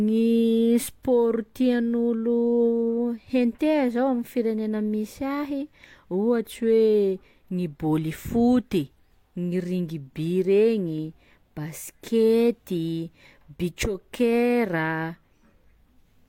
Gny sport tian'olo henteha zao amin'ny firenena misy ahy, ohatsy hoe ny bôly foty, ny rugby regny, baskety, beach soccer a.